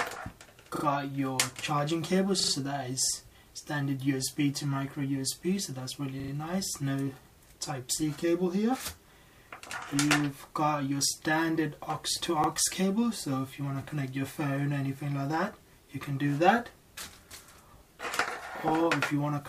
got your charging cable so that is standard USB to micro USB so that's really nice no type C cable here you've got your standard aux to aux cable so if you want to connect your phone or anything like that you can do that or if you want to